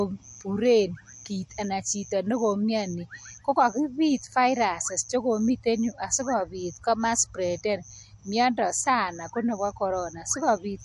kokiburen bik anan chito nekomioni. Ko kakibiit viruses (cs,)chekomiten asikobiit komaletagee miondoo sanna koneboo Corona. Sikobiiit